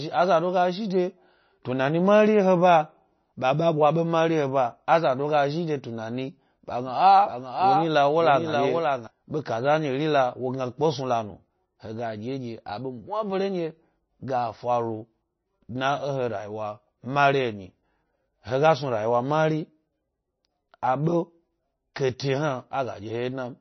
zhi. Azado ga zhi de tunni mari he ba, aba bwa be mari he ba, azado ga shi de tunani ba gna wonyi lo wo lagna ɗye, ɓe kaza myiri la wo gna pkesnu la nu. He ga dye abe mwabere nɗye a faru dna e he rayiwa mari nyi. He ga snu rayiwa mari, aɓe kate hna a gadye he wye dna m.